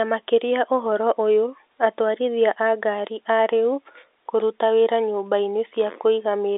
makĩria ũhoro ũyũ, atwarithia a ngari arĩu kũruta wĩra nyũmba-inĩ cia kũiga mĩrĩ